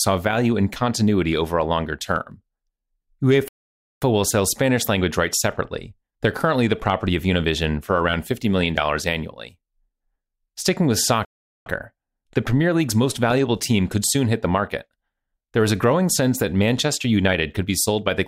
saw value in continuity over a longer term. UEFA will sell Spanish language rights separately. They're currently the property of Univision for around $50 million annually. Sticking with soccer, the Premier League's most valuable team could soon hit the market. There is a growing sense that Manchester United could be sold by the